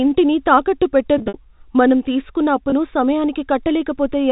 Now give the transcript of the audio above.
ఇంటిని తాకట్టు పెట్టొద్దు. మనం తీసుకున్న అప్పును సమయానికి కట్టలేకపోతే